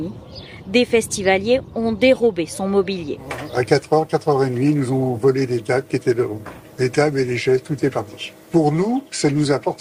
Des festivaliers ont dérobé son mobilier. À 4h, 4h30, ils nous ont volé des tables qui étaient devant. Les tables et les chaises, tout est parti. Pour nous, ça ne nous apporte